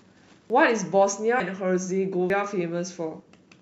what is Bosnia and Herzegovina famous for